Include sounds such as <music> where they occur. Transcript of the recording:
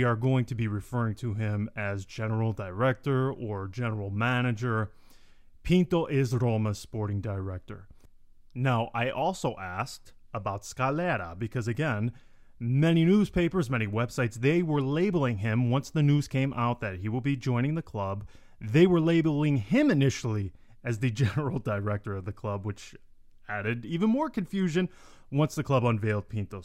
are going to be referring to him as general director or general manager, Pinto is Roma's sporting director. Now, I also asked about Scalera because, again, many newspapers, many websites, they were labeling him once the news came out that he will be joining the club. They were labeling him initially as the <laughs> general director of the club, which added even more confusion once the club unveiled Pinto.